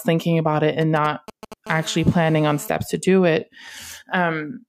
thinking about it and not actually planning on steps to do it um,